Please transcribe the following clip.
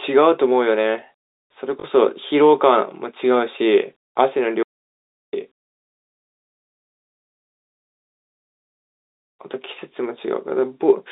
違うと思うよね。それこそ疲労感も違うし、汗の量し、あと季節も違うから、ぼ、